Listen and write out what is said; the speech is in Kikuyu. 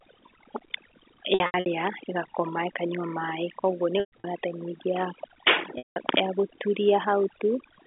yarĩa ĩgakoma, ĩkanyua maaĩ, kogwo nĩ gũkorwo na time nyingĩ ya ku guturia hau tu,